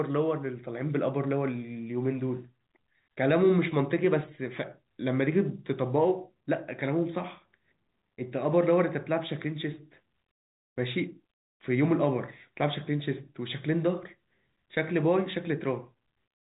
لور اللي طالعين بالابر لور اليومين دول كلامهم مش منطقي بس ف... لما تيجي تطبقه لا كلامهم صح انت ابر لور انت بتلعب شكلين شيست ماشي في يوم الابر بتلعب شكلين شيست وشكلين ظهر شكل باي شكل تراي